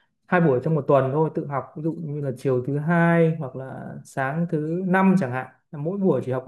hai buổi trong một tuần thôi tự học ví dụ như là chiều thứ hai hoặc là sáng thứ năm chẳng hạn là mỗi buổi chỉ học